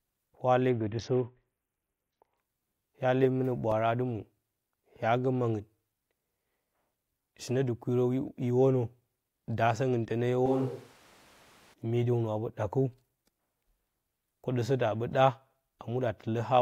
hwa lee gətɨ sə hya lee mɨnə ɓwaara adɨ mwo, ya gə mangɨn sɨnə dɨ kwɨrə mye dəwnə, a ɓə ɗakəw, kwoɗəasə tə a bə ɗa a muɗə a tɨlə haa